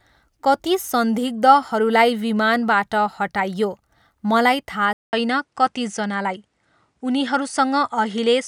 'कति संदिग्धहरूलाई विमानबाट हटाइयो, मलाई थाहा छैन कतिजनालाई। उनीहरूसँग अहिले